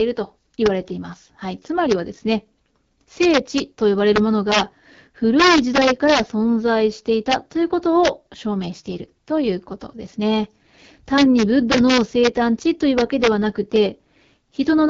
いると言われています。はい。つまりはですね、聖地と呼ばれるものが古い時代から存在していたということを証明しているということですね。単にブッダの生誕地というわけではなくて、人の